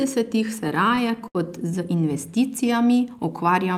tridesetih se raje kot z investicijami ukvarjamo